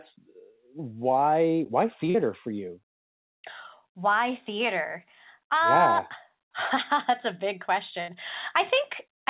that's why why theater for you? Why theater? Uh, yeah. that's a big question. I think I